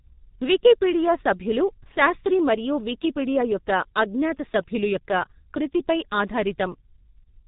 Wikipedia సభ్యులు శాస్త్రి మరియు Wikipedia యొక్క అజ్ఞాత సభ్యులు యొక్క కృతిపై ఆధారితం.